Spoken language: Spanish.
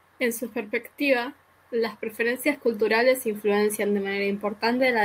En su perspectiva, las preferencias culturales influencian de manera importante a la